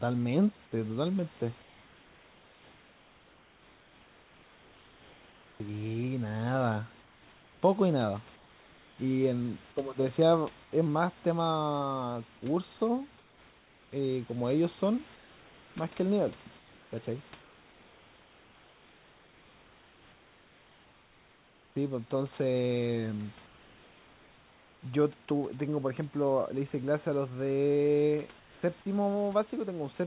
totalmente, totalmente. Sí, nada, poco y nada. Y en, como te decía, es más tema curso, eh, como ellos son, más que el nivel, po, ¿cachai? Sí, pues entonces yo tu, tengo, por ejemplo, le hice clase a los de séptimo básico, tengo un